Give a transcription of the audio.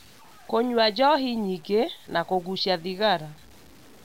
kũnyua njohi nyingĩ na kũgucia thigara,